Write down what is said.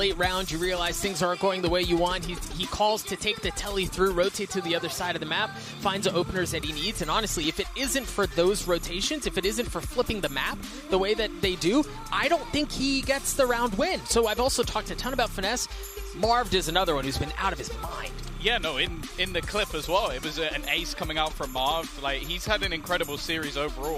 late round, you realize things aren't going the way you want. He, he calls to take the telly through, rotate to the other side of the map, finds the openers that he needs. And honestly, if it isn't for those rotations, if it isn't for flipping the map the way that they do, I don't think he gets the round win. So I've also talked a ton about Finesse. Marved is another one who's been out of his mind. Yeah, no, in, in the clip as well, it was a, an ace coming out from Marv. Like, he's had an incredible series overall.